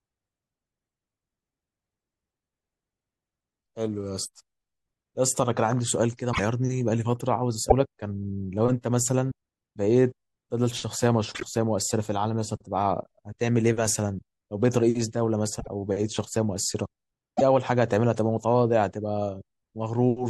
حلو يا اسطى يا اسطى انا كان عندي سؤال كده محيرني بقالي فترة عاوز اسأله لك كان لو انت مثلا بقيت بدل شخصية مشهورة شخصية مؤثرة في العالم مثلا تبقى هتعمل إيه مثلا لو بقيت رئيس دولة مثلا أو بقيت شخصية مؤثرة إيه أول حاجة هتعملها هتبقى متواضع هتبقى مغرور